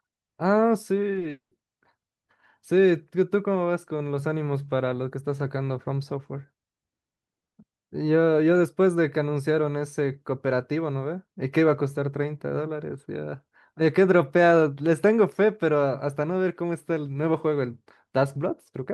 Ah, sí. Sí, ¿tú, tú cómo vas con los ánimos para lo que está sacando From Software? Yo, yo después de que anunciaron ese cooperativo, ¿no ve? Y que iba a costar 30 dólares, ya. Oye, qué dropeado. Les tengo fe, pero hasta no ver cómo está el nuevo juego, el Task Bloods, creo que